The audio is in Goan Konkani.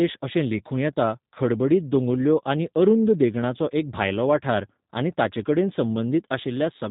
अशें लेखूं येता खडबडीत दोंगुल्ल्यो आनी अरुंद देगणांचो एक भायलो वाठार, आनी ताचेकडेन संबंदीत आशिल्ल्या